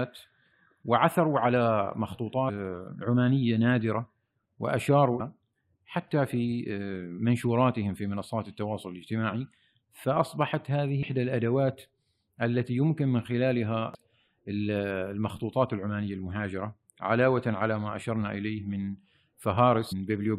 وعثروا على مخطوطات آه، عمانيه نادره واشاروا حتى في آه، منشوراتهم في منصات التواصل الاجتماعي فاصبحت هذه احدى الادوات التي يمكن من خلالها المخطوطات العمانيه المهاجره علاوه على ما اشرنا اليه من فهارس ومن